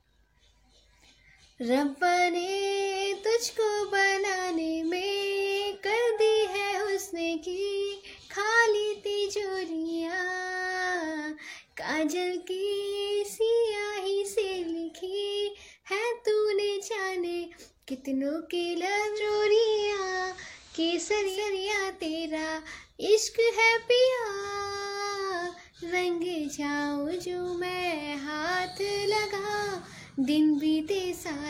रब्बा ने तुझको काजल की सियाही से लिखी है तूने जाने कितनों की लव स्टोरिया केसरिया तेरा इश्क है पिया रंग जाऊ जो मैं हाथ लगा दिन बीते सारा